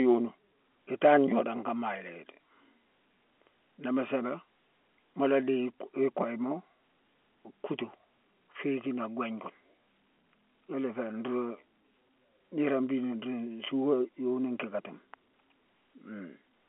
yonu, itangne gnoodane kane maala yi dé. Ni mu séébé, mu la déye i-i-koyema kuutu, féékine a gwégne gune. Yuna ifé ruu-niirone mbiina ruu nsua yoni nkikatima. Hum.